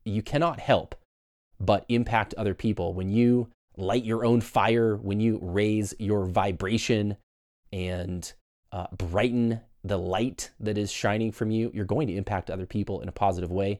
You cannot help but impact other people when you light your own fire, when you raise your vibration and uh, brighten the light that is shining from you, you're going to impact other people in a positive way,